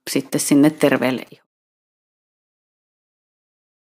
sitten sinne terveelle iholle. Aivan. Eli suositteletko,